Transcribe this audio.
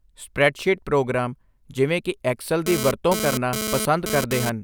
Spreadsheet program ਜਿਵੇਂ ਕਿ Excel ਦੀ ਵਰਤੋਂ ਕਰਨਾ ਪਸੰਦ ਕਰਦੇ ਹਨ।